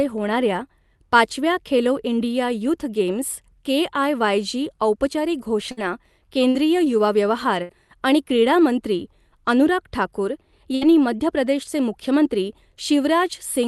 होणाऱ्या पाचव्या Khelo India youth games KIYG औपचारिक घोषणा केंद्रीय युवा व्यवहार आणि क्रीडा मंत्री अनुराग ठाकूर यांनी मध्य प्रदेशचे मुख्यमंत्री शिवराज सिंग